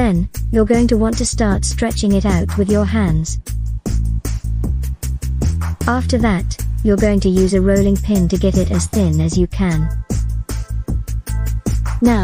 Then, you're going to want to start stretching it out with your hands. After that, you're going to use a rolling pin to get it as thin as you can. Now,